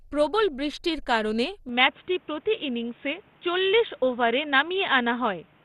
প্রবল বৃষ্টির কারণে ম্যাচটি প্রতি ইনিংসে চল্লিশ ওভারে নামিয়ে আনা হয়।